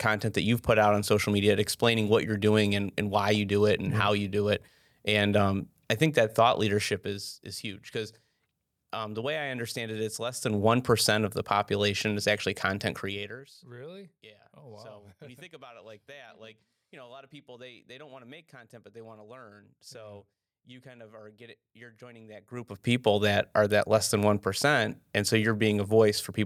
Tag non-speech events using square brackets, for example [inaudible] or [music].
content that you've put out on social media explaining what you're doing and, and why you do it and mm-hmm. how you do it and um, i think that thought leadership is is huge because um, the way I understand it, it's less than 1% of the population is actually content creators. Really? Yeah. Oh, wow. So when you [laughs] think about it like that, like, you know, a lot of people, they, they don't want to make content, but they want to learn. So you kind of are get you're joining that group of people that are that less than 1%. And so you're being a voice for people